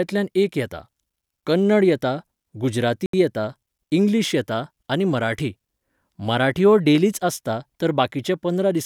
एक येता. कन्नड येता, गुजराती येता, इंग्लिश येता आनी मराठी. मराठी हो डेलीच आसता तर बाकिचे पंदरा